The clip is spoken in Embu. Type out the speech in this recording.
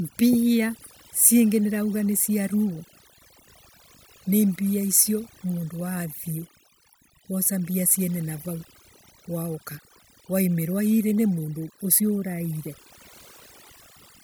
Mbia siingi nirauga nisia ruo ni mbia isio mundu athii. wosa mbia siene navau wauka. waimirwa iri ni mundu usio uraiire